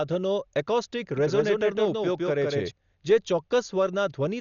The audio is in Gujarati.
સાધનો એકોસ્ટિક રેઝોનેટરનો ઉપયોગ કરે છે જે ચોક્કસ સ્વરના ધ્વનિ